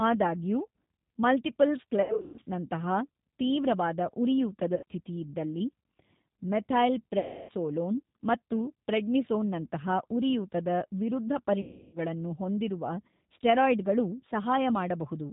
ಆದಾಗ್ಯೂ, ಮಲ್ಟಿಪಲ್ ಸ್ಕ್ಲೆರೋಸಿಸ್‌ನಂತಹ ತೀವ್ರವಾದ ಉರಿಯೂತದ ಸ್ಥಿತಿಯಿದ್ದಲ್ಲಿ, ಮೆಥೈಲ್‌ಪ್ರೆಡ್ನಿಸೋಲೋನ್ ಮತ್ತು ಪ್ರೆಡ್ನಿಸೋನ್‌ನಂತಹ ಉರಿಯೂತದ ವಿರುದ್ದಪರಿಣಾಮಗಳನ್ನು ಹೊಂದಿರುವ ಸ್ಟೀರಾಯ್ಡ್‌ಗಳು ಸಹಾಯ ಮಾಡಬಹುದು.